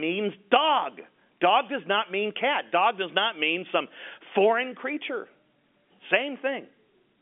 means dog. Dog does not mean cat. Dog does not mean some foreign creature. Same thing.